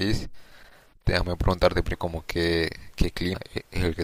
país, déjame preguntarte primero como qué, qué clima e- es el que